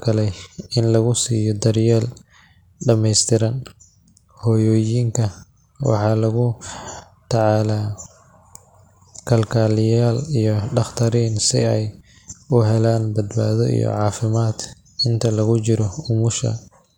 in lagu siiyo daryeel dhammeystiran. Hooyooyinka waxaa lagula tacaalaa kalkaaliyeyaal iyo dhakhaatiir si ay u helaan badbaado iyo caafimaad inta lagu jiro umusha.